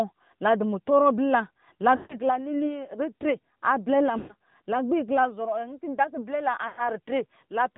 ladu muntɔrɔ ablila lakpi kɔ la nini ritre ablila ava kɔ bɛrɛ la kna nitre la